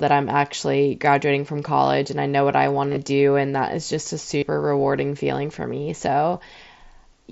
that I'm actually graduating from college and I know what I want to do and that is just a super rewarding feeling for me. So,